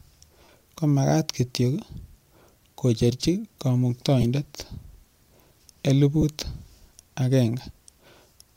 komakat kityo kocherchi komuktoindet eliput akenge